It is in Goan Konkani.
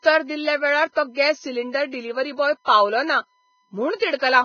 उतर दिल्ल्या वेळार तो गॅस सिलिंडर डिलिव्हरी बॉय पावलो ना म्हूण तिडकलां